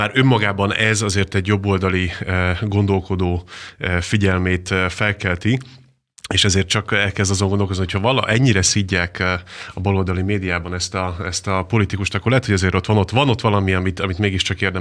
Már önmagában ez azért egy jobboldali gondolkodó figyelmét felkelti és ezért csak elkezd azon gondolkozni, hogyha vala ennyire szidják eh, a baloldali médiában ezt a, ezt a politikust, akkor lehet, hogy azért ott van ott, van ott valami, amit, amit mégiscsak